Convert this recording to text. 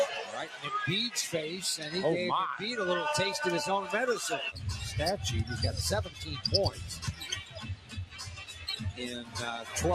Beed's face, and he oh gave Beed a little taste of his own medicine. Statue, he's got 17 points in uh, 12